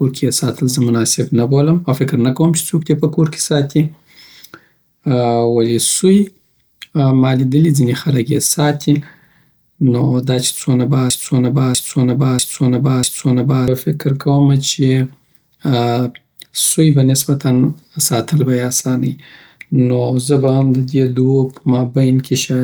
کورکی یی ساتل زه مناسب نه بولم او فکر نکوم چی څوک دی یی په کورکی ساتی ولی سوی، مالیدلی ځینی خلګ یی ساتی نو دا چی څونه به به فکر کوم چی سوی به نسبتن ساتل به یی اسانه یی نو زه به هم ددی دوو په مابین کی شاید